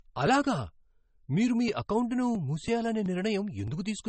అలాగా. మీరు మీ ఎకౌంటును మూసేయాలనే నిర్ణయం ఎందుకు